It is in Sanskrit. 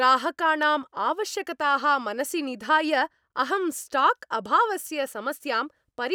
ग्राहकाणां आवश्यकताः मनसि निधाय, अहं स्टाक् अभावस्य समस्यां